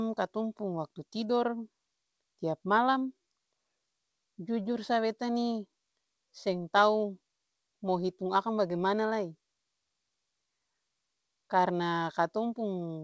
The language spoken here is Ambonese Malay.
katong pung waktu tidor, tiap malam. Jujur sa beta nih seng tau mo hitung akang bagimana lai, karna katong pung